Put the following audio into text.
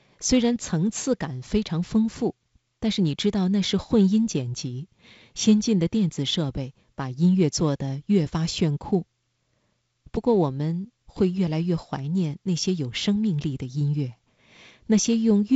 虽然层次感非常丰富，但是你知道那是混音剪辑，先进的电子设备把音乐做得越发炫酷。不过我们会越来越怀念那些有生命力的音乐，那些用